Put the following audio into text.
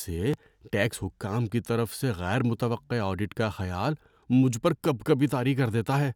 سے، ٹیکس حکام کی طرف سے غیر متوقع آڈٹ کا خیال مجھ پر کپکپی طاری کر دیتا ہے۔